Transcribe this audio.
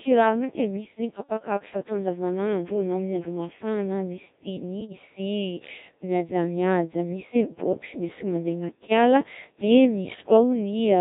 kiraro ndraiky e, misy zegny kapakapa, fatao andavan'andro ô, na amin'ny andro mafana, misy tennis e, mihajamihaja, misy hoe boty findesigny mandeha agnaty ala misy koa ny